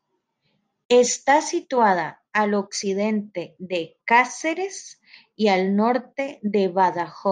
Está situada al occidente de Cáceres y al norte de Badajoz.